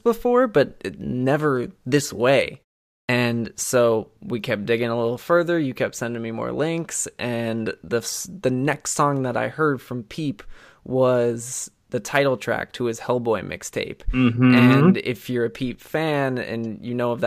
before, but never this way. And so we kept digging a little further. You kept sending me more links, and the the next song that I heard from Peep was the title track to his Hellboy mixtape. Mm-hmm. And if you're a Peep fan and you know of